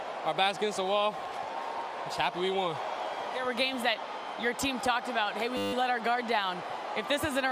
our backs against the wall. Just happy we won. There were games that your team talked about, hey, we let our guard down. If this isn't a